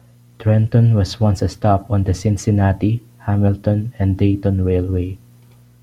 Trenton was once a stop on the Cincinnati, Hamilton and Dayton Railway.